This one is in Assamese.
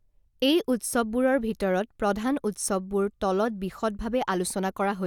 এই উৎসৱ বোৰৰ ভিতৰত প্ৰধান উৎসৱবোৰ তলত বিশদ ভাবে আলোচনা কৰা